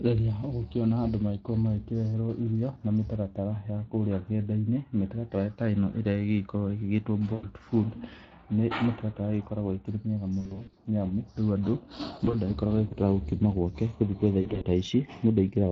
Rĩrĩa ũgũkĩona andũ magĩkorwo magĩkĩreherwo irio na mĩtaratara ya kũrĩa nenda-inĩ; mĩtaratara ta ĩno ĩrĩa ĩgĩgĩkoragwo ĩgĩgĩtwo Bolt Food, ni mĩtaratara ĩgĩkoragwo ĩkĩrĩ miega mũno. Nĩamu rĩu andũ, mũndũ ndagĩkoragwo agĩbatara gũkorwo akiuma gwake gũthiĩ gwetha indo ta ici. Mũndũ aingĩraga